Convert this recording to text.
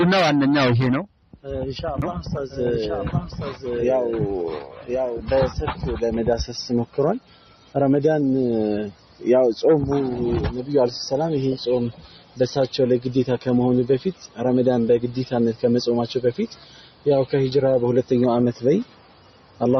ዋነኛው ይሄ ነው። ኢንሻአላህ ኡስታዝ ያው በሰፊው ለመዳሰስ ሞክሯል። ረመዳን ያው ጾሙ ነብዩ አለይሂ ሰላም ይሄን ጾም በሳቸው ለግዴታ ከመሆኑ በፊት ረመዳን በግዴታነት ከመጾማቸው በፊት ያው ከሂጅራ በሁለተኛው ዓመት ላይ አላህ